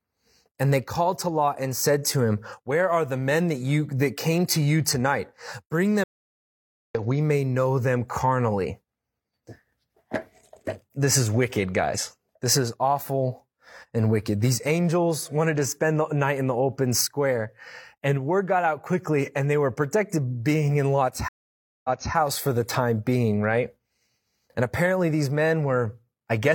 and they called to Lot and said to him where are the men that you that came to you tonight bring them that we may know them carnally This is wicked guys this is awful and wicked. These angels wanted to spend the night in the open square, and word got out quickly, and they were protected being in Lot's house for the time being, right? And apparently, these men were, I guess,